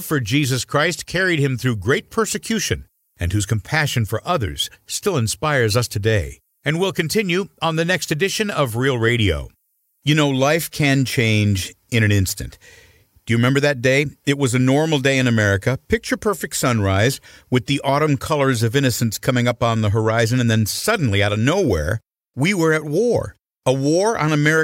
for Jesus Christ carried him through great persecution, and whose compassion for others still inspires us today. And will continue on the next edition of Real Radio. You know, life can change in an instant. Do you remember that day? It was a normal day in America, picture perfect sunrise, with the autumn colors of innocence coming up on the horizon, and then suddenly, out of nowhere, we were at war. A war on American